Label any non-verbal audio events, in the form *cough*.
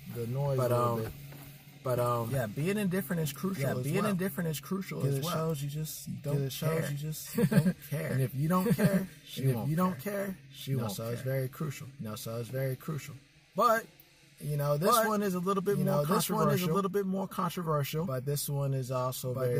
the noise a little bit. But um, yeah, being indifferent is crucial as well because it shows you just don't care. *laughs* and if you don't care, she won't care. You know, so it's very crucial. But, you know, this one is a little bit more controversial. But